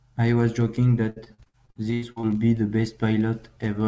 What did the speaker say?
I was joking that this would be the best pilot ever